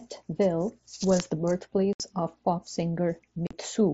Loretteville was the birthplace of pop singer Mitsou.